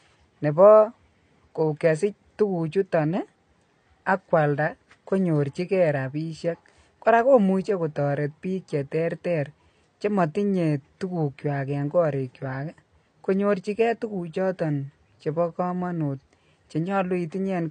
Nebo kesich tuguk chuton AK kwalda konyorchigei rabishek koraa komuche kotaretin AK bik cheterter chematinye tuguk chwak en korik chwak konyorchigei tuguk choton Cheba kamanut chenyolu itinye en